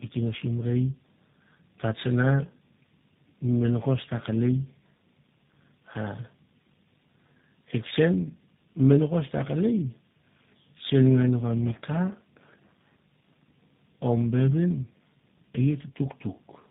mi tino sim rei ta tsana mi menagos ta kelei a ekesen menagos ta kelei sen ngan va mi ka o mi vevin e ia ta tuktuk.